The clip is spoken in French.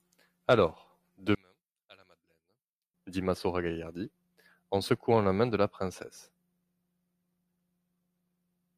Alors, demain, à la Madeleine, dit Massot ragaillardi, en secouant la main de la princesse.